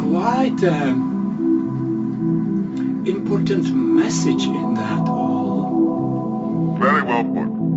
quite important message in that all. Very well put.